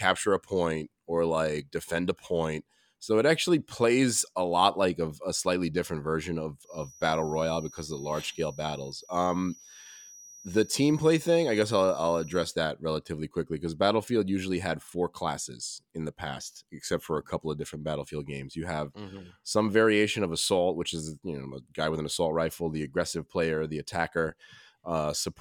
capture a point or like defend a point so it actually plays a lot like a, a slightly different version of of battle royale because of the large scale battles. Um, the team play thing, I guess I'll, I'll address that relatively quickly because Battlefield usually had four classes in the past, except for a couple of different Battlefield games. You have mm-hmm. some variation of assault, which is you know a guy with an assault rifle, the aggressive player, the attacker. Uh, support